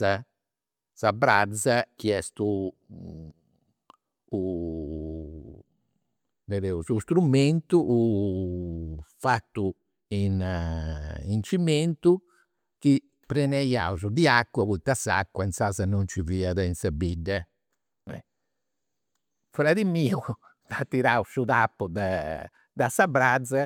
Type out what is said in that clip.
Sa braza chi est u nareus unu strumentu fatu in cementu chi prenaiaus de acua poita s'acua inzaras non nci fiat in sa bidda. Fradi miu nd'at tirau su tapu de de sa braza